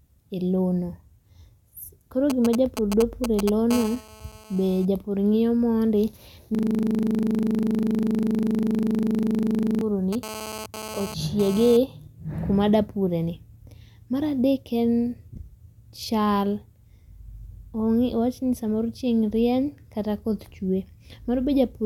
e lono, koro gima japur dwa puro e lono be japur ngiyo mondi puroni ochiegi kuma adwa pureni. Mar adek en chal, awach ni samoro chieng rieny kata koth chwee. Mano be japur